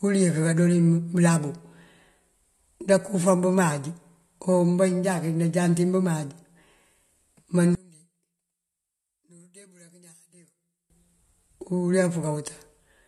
uliyëk kadooliŋ bëlabu. Ndakufáam dul bëmáaj o banjákiŋ ndajatin bëmáaj nandudee. Nandudee bul akëjá këndee uleful këwëtan